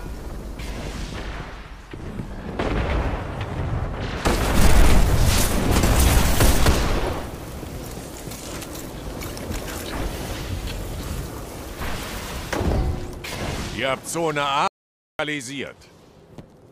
Ihr habt Zone A neutralisiert.